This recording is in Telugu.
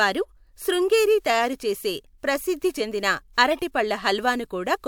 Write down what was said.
వారు శృంగేరి తయారు చేసే ప్రసిద్ధి చెందిన అరటిపళ్ళ హల్వాను కూడా